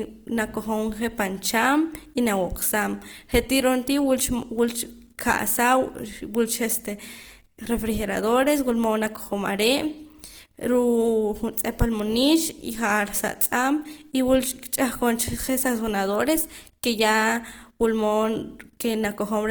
nakojom je' pan chaam y nawaqsaam je'tii roontii wulcha wulcha qa'sa wulcha este refrijeradores wulmood nakojom are' ruu' juntz'ep almunix y ja'ar sa atz'aam y wulcha ch'ahqon je' sazonadores ke yaa wulmood ke nakojom